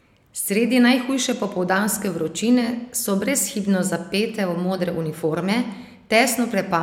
Sredi najhujše popoldanske vročine so brezhibno zapete v modre uniforme, tesno